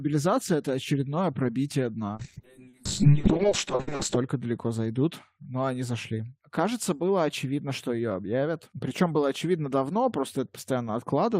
Мобилизация — это очередное пробитие дна. Я не, не думал, что они настолько далеко зайдут, но они зашли. Кажется, было очевидно, что ее объявят. Причем было очевидно давно, просто это постоянно откладывалось.